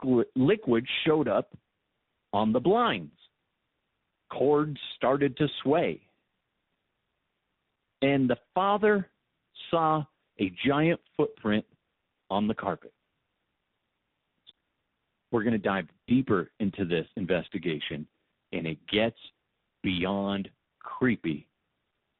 liquid, showed up on the blinds. Cords started to sway. And the father saw a giant footprint on the carpet. We're going to dive deeper into this investigation, and it gets beyond creepy